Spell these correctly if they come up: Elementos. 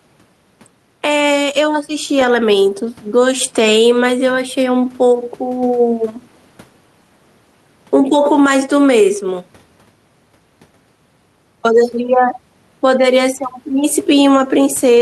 É, eu assisti Elementos, gostei, mas eu achei um pouco, um pouco mais do mesmo. Poderia, poderia ser um príncipe e uma princesa